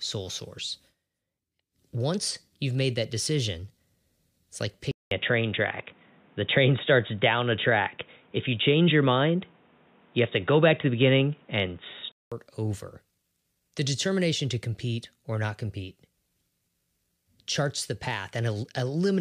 sole source? Once you've made that decision, it's like picking a train track. The train starts down a track. If you change your mind, you have to go back to the beginning and start over. The determination to compete or not compete charts the path and el- eliminates